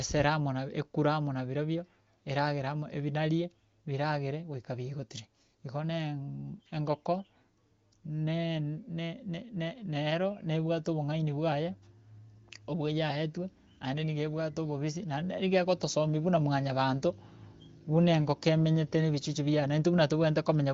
esere amo nabi ekure amo nabirobio eragere amo ebinarie, biragere goika biaigotire. Igo na eeen engoko naaa na- na- na nero nebwate obong'aini bwaye obo yaetwe, aende niga ebwate obobisia, naende niga egotosomia buna mwanyabanto buna engoko emenyete na ebichuchu biane ntwe nabo tobwenerete komenya